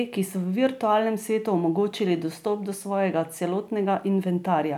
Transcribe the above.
ki so v virtualnem svetu omogočili dostop do svojega celotnega inventarja.